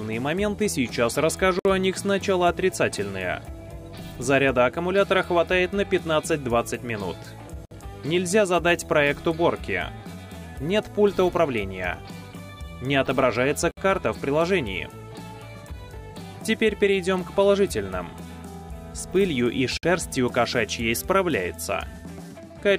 моменты, сейчас расскажу о них сначала отрицательные. Заряда аккумулятора хватает на 15-20 минут. Нельзя задать проект уборки. Нет пульта управления. Не отображается карта в приложении. Теперь перейдем к положительным с пылью и шерстью кошачьей справляется.